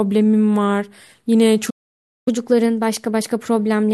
problemim var. Yine çocukların başka başka problemleri